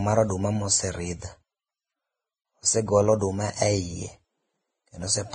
mar oduma moseridh. Osegol oduma eiye kendo osepok